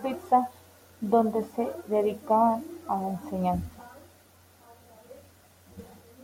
Tupiza, donde se dedicaba a la enseñanza.